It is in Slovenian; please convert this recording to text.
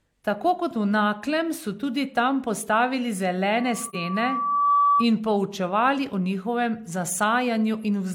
Tako kot v Naklem so tudi tam postavili zelene stene in poučevali o njihovem zasajanju in